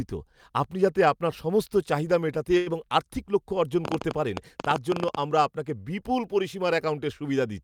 আপনি যাতে আপনার সমস্ত চাহিদা মেটাতে এবং আর্থিক লক্ষ্য অর্জন করতে পারেন, তার জন্য আমরা আপনাকে বিপুল পরিসীমার অ্যাকাউন্টের সুবিধা